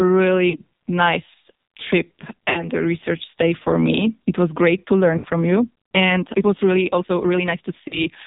really nice trip a research stay for me. It was great to learn from you. And it was really also really nice to see